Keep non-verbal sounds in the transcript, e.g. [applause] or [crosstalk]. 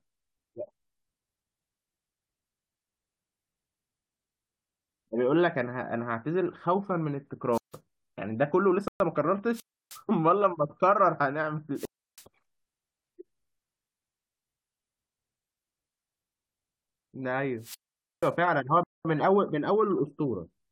بيقول لك انا ه... انا هعتزل خوفا من التكرار يعني ده كله لسه ما قررتش [laughs] امال لما تقرر هنعمل ايوه فعلا هو من اول من اول الاسطوره